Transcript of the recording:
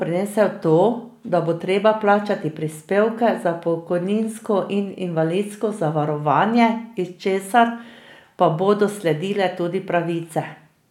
prinesel to, da bo treba plačati prispevke za pokojninsko in invalidsko zavarovanje, iz česar pa bodo sledile tudi pravice.